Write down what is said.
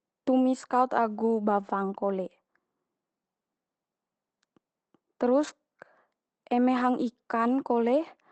tumis kaut agu bawang kole. Terus eme hang ikan kole